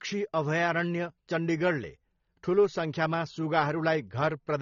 पक्षी अभयारण्य चण्डीगढले ठुलो सङ्ख्यामा सुगाहरूलाई घर